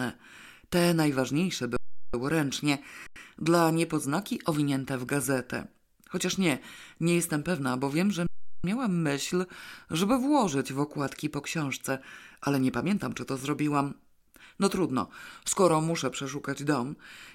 Te najważniejsze były ręcznie, dla niepoznaki owinięte w gazetę. Chociaż nie, nie jestem pewna, bo wiem, że miałam myśl, żeby włożyć w okładki po książce, ale nie pamiętam, czy to zrobiłam. No trudno, skoro muszę przeszukać dom,